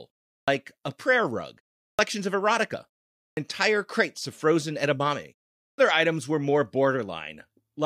like a prayer rug, collections of erotica, entire crates of frozen edamame. Other items were more borderline,